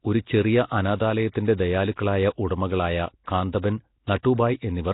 ഒരു ചെറിയ അനാഥാലയത്തിന്റെ ദയാലുക്കളായ ഉടമകളായ കാന്തബെൻ, നട്ടുഭായ് എന്നിവർ